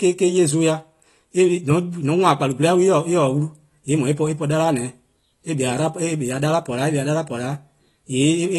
'ye zon-dih. :mor :on 'worn :kpai-gle-a ::mor eh :taa wlu, eh :mor, eh po wele-eh :ne 'o. 'wele-eh: po eh, eh kpa-a 'o wele-eh po 'da, eh kpa-a 'o wele-eh po 'da,